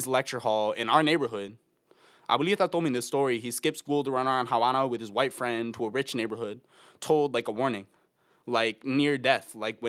lecture hall, in our neighborhood. Abuelita told me this story. He skipped school to run around Havana with his white friend to a rich neighborhood, told like a warning like near death, like when